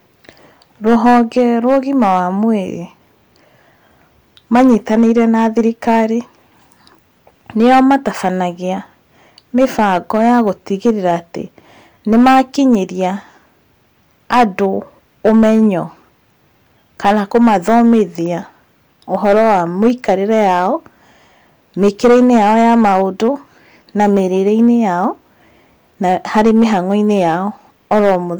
Rũhonge rwa ũgima wa mwĩrĩ, manyitanĩie na thirikari, nĩo matabanagia mĩbango ya gũtigĩrĩra atĩ nĩ makinyĩrĩria andũ ũmenyo, kana kũmathomithia ũhoro wa mĩikarĩre yao, mĩkĩre-inĩ yao ya maũndũ, na mĩrĩre yao na harĩ mĩhang'o ya o ro